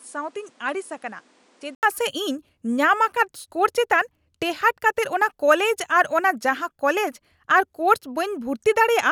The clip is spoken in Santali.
ᱥᱟᱣᱛᱮᱧ ᱟᱹᱲᱤᱥ ᱟᱠᱟᱱᱟ ᱪᱮᱫᱟᱜ ᱥᱮ ᱤᱧ ᱧᱟᱢ ᱟᱠᱟᱫ ᱥᱠᱳᱨ ᱪᱮᱛᱟᱱ ᱴᱮᱸᱦᱟᱰ ᱠᱟᱛᱮᱜ ᱚᱱᱟ ᱠᱚᱞᱮᱡ ᱟᱨ ᱚᱱᱟ ᱡᱟᱦᱟᱸ ᱠᱚᱞᱮᱡ ᱟᱨ ᱠᱚᱨᱥ ᱵᱟᱹᱧ ᱵᱷᱩᱨᱛᱤᱜ ᱫᱟᱲᱮᱭᱟᱜᱼᱟ